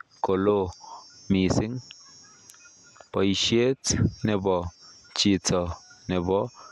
kolo missing boishet nebo jito nebo